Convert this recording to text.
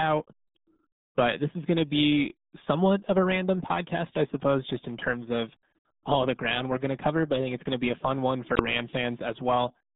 out. But this is going to be somewhat of a random podcast, I suppose, just in terms of all the ground we're going to cover. But I think it's going to be a fun one for Ram fans as well.